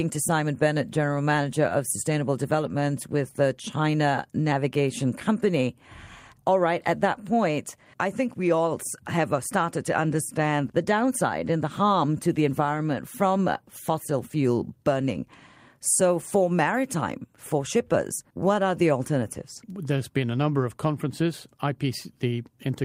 to Simon Bennett, General Manager of Sustainable Development with the China Navigation Company all right, at that point, I think we all have uh, started to understand the downside and the harm to the environment from uh, fossil fuel burning. So, for maritime, for shippers, what are the alternatives? There's been a number of conferences. IPC, the